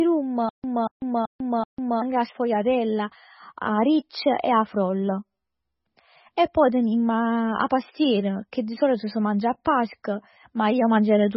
rum. anche la sfogliatella, 'a riccia e 'a froll. E poj tenimm 'a pastiera che di solito s' mangia a Pasqua che ij 'a mangerei